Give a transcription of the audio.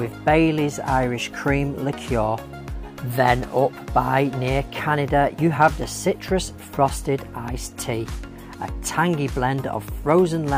with Bailey's Irish Cream Liqueur. Then up by near Canada, you have the Citrus Frosted Iced Tea, a tangy blend of frozen